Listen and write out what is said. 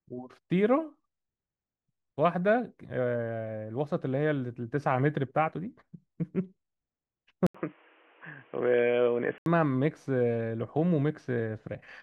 وفطيره واحده آه، الوسط اللي هي التسعة متر بتاعته دي و- ونقسمها ميكس آه، لحوم وميكس آه، فراخ